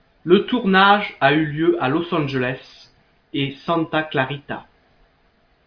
Le tournage a eu lieu à Los Angeles et Santa Clarita.